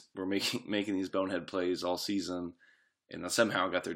were making making these bonehead plays all season, and then somehow got their